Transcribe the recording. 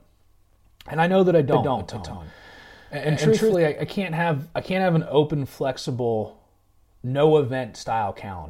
And I know that I don't a ton. And, and truthfully, I, I can't have I can't have an open, flexible, no event style calendar